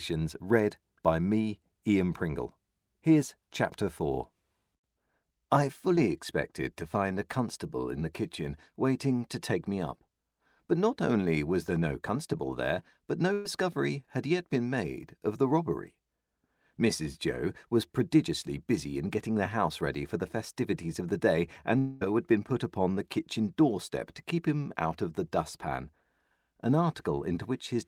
read by me, Ian Pringle. Here's Chapter 4. I fully expected to find a constable in the kitchen waiting to take me up. But not only was there no constable there, but no discovery had yet been made of the robbery. Mrs. Joe was prodigiously busy in getting the house ready for the festivities of the day, and Joe had been put upon the kitchen doorstep to keep him out of the dustpan. An article into which his